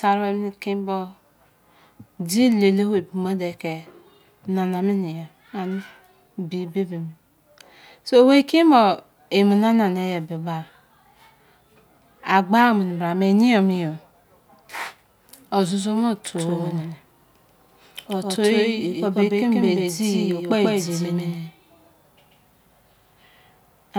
tare ware min teme bo di ololo wai de-tce name mme yei, so owai keme bo enana dei gbe ma agba mi bra mene enio-mu ozuza nior, fei mene me-fce me beh di yo,